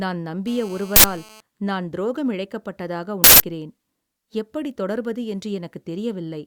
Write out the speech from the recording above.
"நான் நம்பிய ஒருவரால் நான் துரோகம் இழைக்கப்பட்டதாக உணர்கிறேன். எப்படித் தொடர்வது என்று எனக்குத் தெரியவில்லை."